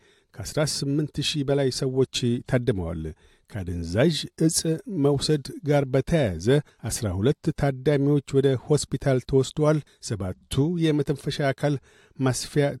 ከ18 ሺህ በላይ ሰዎች ታድመዋል። ከአደንዛዥ እጽ መውሰድ ጋር በተያያዘ 12 ታዳሚዎች ወደ ሆስፒታል ተወስደዋል። ሰባቱ የመተንፈሻ አካል ማስፊያ